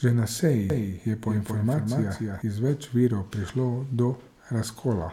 Že na seji je po informacijah iz več virov prišlo do razkola.